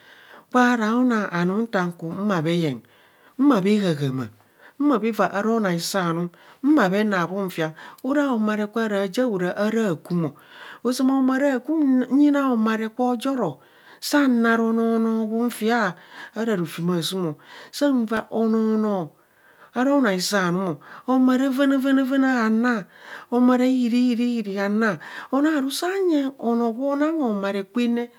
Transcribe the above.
kwaraa naa anu nta kum ma yeng ma bha hạạhạạmạạ. ma bha vaa aro noo aiso aanum ma bhe naa mfiang ara homera kwara ja ora aras amera aakwumo. ozuma aakum, nyina homare kwo jo ro saan naa onoo noobhun fia ara rofem aasum saa vaa anoo noo hanaa homare ihiri ihiri ihiri hanasa anaa ru sanyeng onoo gwo nang homora kwen ne